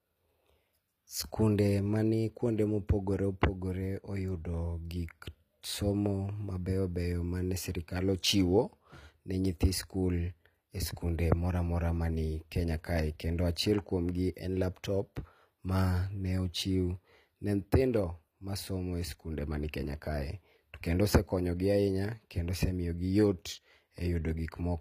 Skunde mani kuonde mopogoreopogore oyudo gik somo mabeyobeyo mane sirikal ochiwo ne nyithi skul e skunde moramora mani Kenya kae. Kendo achiel kuomgi en laptop, mane ochiw ne nyithindo masomo e skunde mani Kenya kae. To kendo osekonyogi ahinya kendo osemiyogi yot e yudo gik